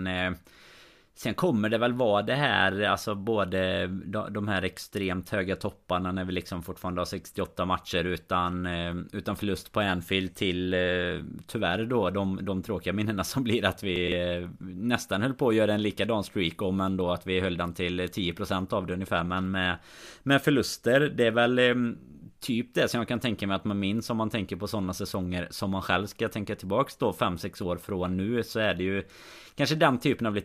Eh, sen kommer det väl vara det här, alltså både de här extremt höga topparna när vi liksom fortfarande har 68 matcher utan, eh, utan förlust på Anfield till eh, tyvärr då de, de tråkiga minnena som blir att vi nästan höll på att göra en likadan streak om ändå att vi höll den till 10% av det ungefär men med, med förluster det är väl typ det som jag kan tänka mig att man minns om man tänker på sådana säsonger som man själv ska tänka tillbaks då 5-6 år från nu så är det ju Kanske den typen av lite